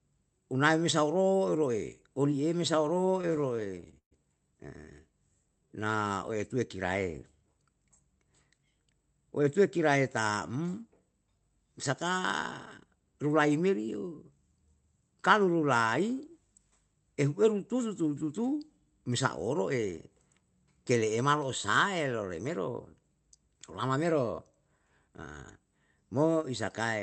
Unae me sau ro roe, olieme sauro roe, na outuwe kira'e, outuwe kira'e tam, saka rurai meri yo, kalu lulai, ahu eur tu tusu tusu tusu, misa oroe, kele ema lo sae loloe me ro, olama mero mo isakae